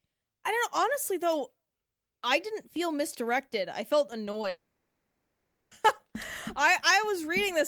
I don't know honestly though I didn't feel misdirected I felt annoyed I I was reading this